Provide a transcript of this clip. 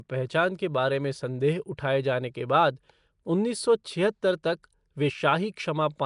पहचान के बारे में संदेह उठाए जाने के बाद उन्नीस सौ छिहत्तर तक वे शाही क्षमा